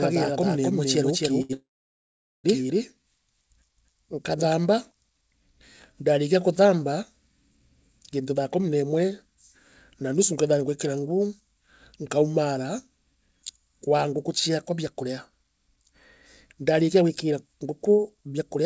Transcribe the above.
mbukagira thaa kumi na imwe cia ruukiri. nkathaamba, ndarikia kuthaamba, kintu thaa kumi na imwe na nusu nkeethirwa ngwikira nguo, nkaumaara kwaa nguku ciakwa biakuria. ndaarikia gwikira nguku biakuria,